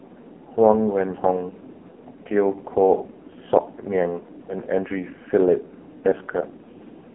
Huang Wenhong Teo Koh Sock Miang and Andre Filipe Desker